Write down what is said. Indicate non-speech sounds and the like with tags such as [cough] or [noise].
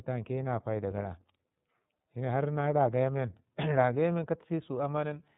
tumke na paida gara. Har na ragaya men [noise] ragaya meka tufi səsau ama nin